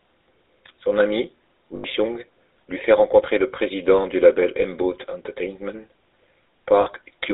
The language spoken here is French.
Son ami, Wheesung lui fait rencontré le président du label M-Boat Entertainment, Park